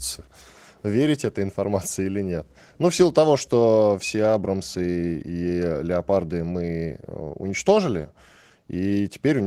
верить этой информации или нет. Ну, в силу того, что все Абрамсы и Леопарды мы э, уничтожили, и теперь у